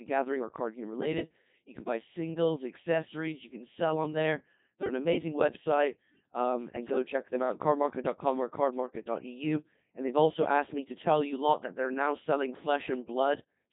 the Gathering or card game related. You can buy singles, accessories, you can sell on there. They're an amazing website, um, and go check them out, cardmarket.com or cardmarket.eu. And they've also asked me to tell you lot that they're now selling Flesh and Blood